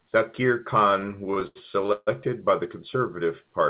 Zakir Khan was selected by the Conservative